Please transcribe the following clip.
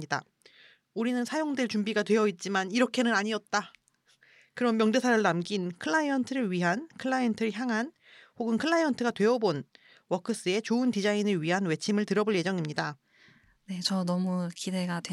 우리는 사용될 준비가 되어 있지만 이렇게는 아니었다. 그런 명대사를 남긴 클라이언트를 위한, 클라이언트를 향한 혹은 클라이언트가 되어본 워크스의 좋은 디자인을 위한 외침을 들어볼 예정입니다. 네, 저 너무 기대가